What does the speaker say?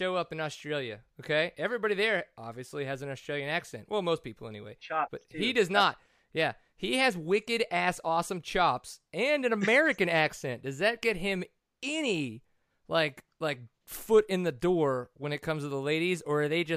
show up in Australia, okay? Everybody there obviously has an Australian accent. Well, most people anyway. Chops, but too. he does not. Yeah, he has wicked ass awesome chops and an American accent. Does that get him any like like foot in the door when it comes to the ladies, or are they just